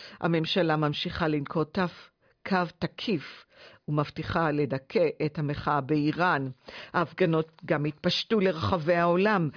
הממשלה ממשיכה לנקוט תף קו תקיף ומבטיחה לדכא את המחאה באיראן. ההפגנות גם התפשטו לרחבי העולם.